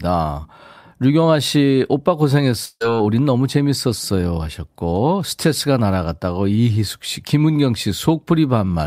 류경아 씨, 오빠 고생했어요. 우린 너무 재밌었어요. 하셨고, 스트레스가 날아갔다고 이희숙 씨, 김은경 씨, 속풀이 반말.